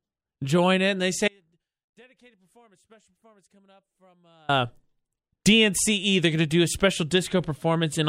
Join in. They say uh, DNCE. They're going to do a special disco performance in